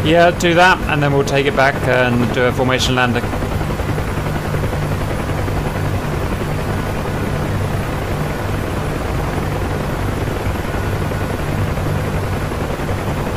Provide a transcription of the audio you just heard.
Yeah, do that, and then we'll take it back and do a formation landing.